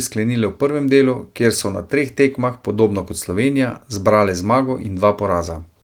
sklenile v prvem delu, kjer so na treh tekmah, podobno kot Slovenija, zbrale zmago in dva poraza.